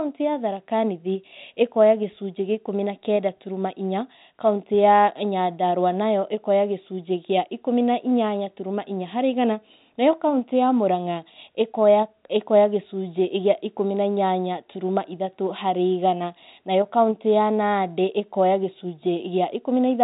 kaũntĩ ya Tharaka Nithi, ĩkoya gĩcunjĩ gĩa ikũmi na kenda turuma inya, kaũntĩ ya Nyandarũa nayo ĩkoya gĩcunjĩ gĩa ikũmi na inyanya gaturuma inya harĩ igana nayo kaũntĩ ya Muranga ĩkoya gĩcunjĩ gĩa ikũmi na inyanya turuma ithatũ harĩ igana, nayo kaũntĩ ya Nandĩ ĩkoya gĩcunjĩ gĩa ikũmi na